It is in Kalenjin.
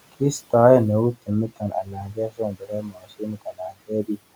Kistoen eut timiton alan kesemberen mosinit aln kebit.